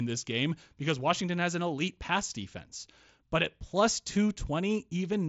this game because Washington has an elite pass defense. But at plus 220, even